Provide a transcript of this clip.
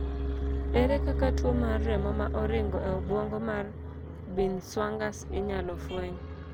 ere kaka tuo mar remo ma oringo e obwongo mar binswang'ers inyalo fweny?